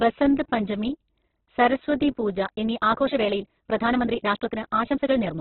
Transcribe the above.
ബസന്ത് പഞ്ചമി, സരസ്വതി പൂജഎന്നീ ആഘോഷവേളയില് പ്രധാനമന്ത്രിരാഷ്ട്രത്തിന് ആശംസകള് നേര്ന്നു